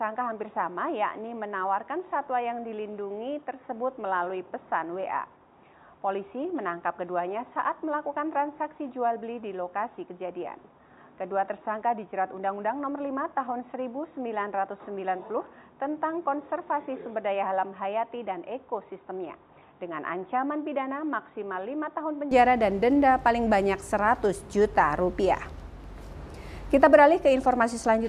hampir sama, yakni menawarkan satwa yang dilindungi tersebut melalui pesan WA. Polisi menangkap keduanya saat melakukan transaksi jual beli di lokasi kejadian. Kedua tersangka dijerat Undang-Undang Nomor 5 Tahun 1990 tentang konservasi sumber daya alam hayati dan ekosistemnya dengan ancaman pidana maksimal 5 tahun penjara dan denda paling banyak 100 juta rupiah. Kita beralih ke informasi selanjutnya,